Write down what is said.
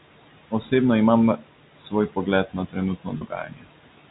Osebno imam svoj pogled na trenutno dogajanje.